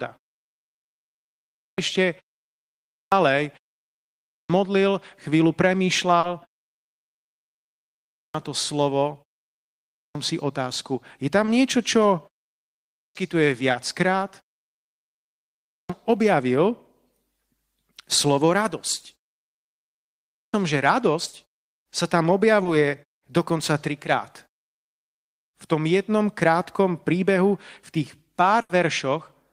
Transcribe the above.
ešte ďalej, modlil, chvíľu premýšľal, na to slovo som si otázku. Je tam niečo, čo sa vyskytuje viackrát? A som objavil, slovo radosť. A som, že radosť sa tam objavuje dokonca trikrát. V tom jednom krátkom príbehu, v tých pár veršoch,